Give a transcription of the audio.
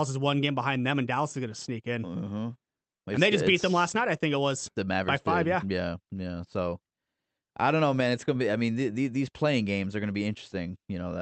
is one game behind them, and Dallas is going to sneak in. Uh-huh. And they just beat them last night. I think it was the Mavericks by five. Did. Yeah, yeah, yeah. So I don't know, man. It's gonna be. I mean, the, the, these playing games are gonna be interesting. You know,